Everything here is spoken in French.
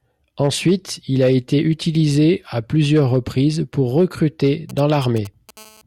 Ensuite il a été utilisé à plusieurs reprises pour recruter dans l'armée.